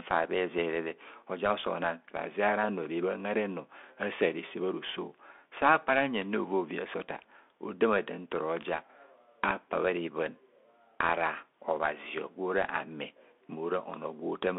fa bhe zere oja osona raze aranor rebhan arenor asa re se bha roso sa kpara nyene ovo vi ase otar odama dam ntoroja apa bha rebhan ara obhazi gworo ame mora onor gwotama